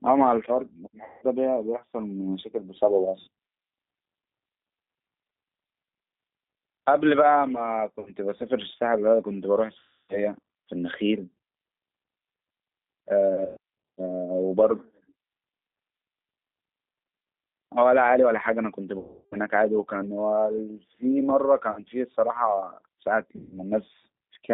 اه مع الحوار الحوار ده بي- بيحصل مشاكل بسببه اصلا قبل بقى ما كنت بسافر الساحل بقى كنت بروح اسكندرية في النخيل آه آه ولا عالي ولا حاجة أنا كنت هناك عادي وكان هو ال- في مرة كان في الصراحة ساعة الناس كان